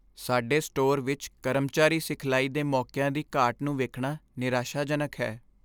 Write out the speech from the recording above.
ਸਾਡੇ ਸਟੋਰ ਵਿੱਚ ਕਰਮਚਾਰੀ ਸਿਖਲਾਈ ਦੇ ਮੌਕਿਆਂ ਦੀ ਘਾਟ ਨੂੰ ਵੇਖਣਾ ਨਿਰਾਸ਼ਾਜਨਕ ਹੈ।